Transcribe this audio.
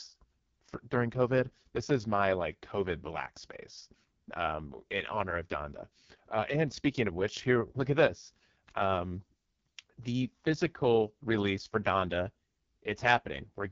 for, during COVID? This is my like COVID black space um, in honor of Donda. Uh, and speaking of which, here, look at this. Um, the physical release for Donda, it's happening. We're